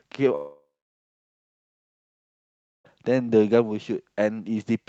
keep then the guy will shoot and is depend